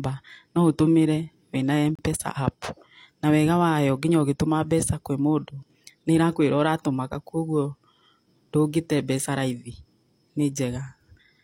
no ũtũmire wĩna Mpesa app. Na wega wayo nginya ugĩtũma mbeca kwĩ mũndũ nĩ ĩrakwĩra ũratũma kũ, kogwo ndũngĩte mbeca raithi. Nĩ njega.